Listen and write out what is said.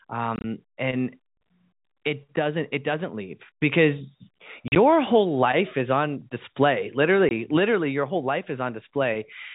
Um, and it doesn't it doesn't leave because your whole life is on display literally literally your whole life is on display